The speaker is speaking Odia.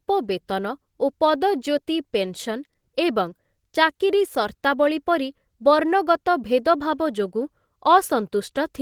ବେତନ ଓ ପଦଜ୍ୟୋତି ପେନ୍‌ସନ୍‌ ଏବଂ ଚାକିରି ସର୍ତ୍ତାବଳୀ ପରି ବର୍ଣ୍ଣଗତ ଭେଦଭାବ ଯୋଗୁଁ ଅସନ୍ତୁଷ୍ଟ